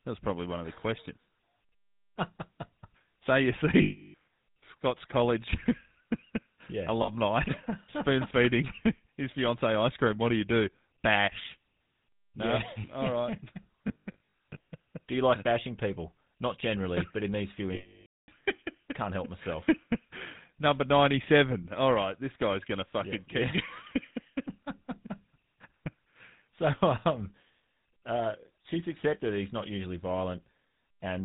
That was probably one of the questions. Say so you see Scots College yeah. alumni spoon feeding his fiance ice cream. What do you do? Bash. No. Yeah. All right. Do you like bashing people? Not generally, but in these few can't help myself. Number 97. All right, this guy's going to fucking yeah, kick. Yeah. so um, uh, she's accepted he's not usually violent and